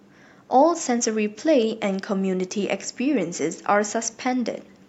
all sensory play and community experiences are suspended